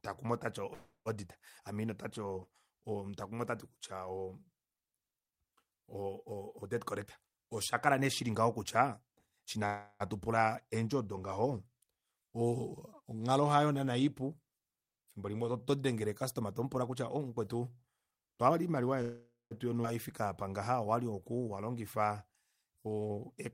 omutakumi tati auditor i mean otati o- o- odept collector oshakala nee shili ngaho kutya eshi nee hatupula eendjo odo ngaho oo onghalo hayo naana ipu efimbo limwe oto dengele custormer tomupula kutya oo mukwetu otwa hala oimaliwa yetu yonumba ifike aapa ngaha owali ooku owalongifa